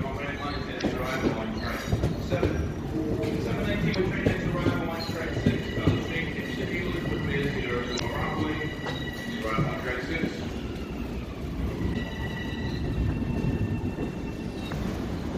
Mayor Peter,